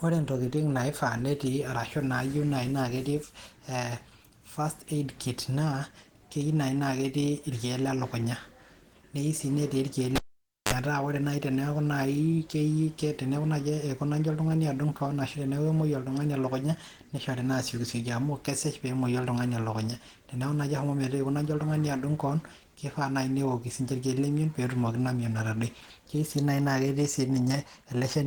Koree intokiting' naifaa netii arashu naayieu naji netii first aid kit naa keyiu najii naa ketii irkiek lelukunya neyiu sii netii irkiek mataa ore nayii teneaku nayii ekuna oltung'ani adung' koon ashuu tenaa kemoi olltung'ani elukunya naa keishori naa asiokisioki amu kesej peemoyu oltung'ani elukunya teneeku naji eshomo metaa eikuna inji oltung'ani adung' koon keifaa nayii neoki irkiek lemion peetoki ina mion atadoi keeyiuu sii naii naa ketii sininye ele